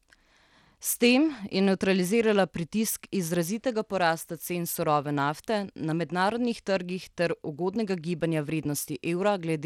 S tem je nevtralizirala pritisk izrazitega porasta cen surove nafte na mednarodnih trgih ter neugodnega gibanja vrednosti evra glede